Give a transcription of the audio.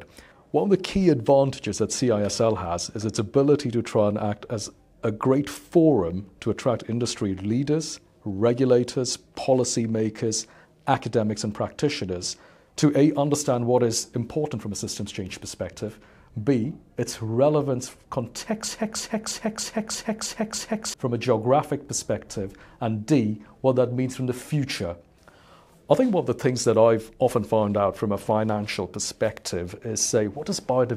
One of the key advantages that CISL has is its ability to try and act as a great forum to attract industry leaders, regulators, policymakers, academics and practitioners to A, understand what is important from a systems change perspective, B, its relevance contextually from a geographic perspective, and D, what that means from the future. I think one of the things that I've often found out from a financial perspective is say, what does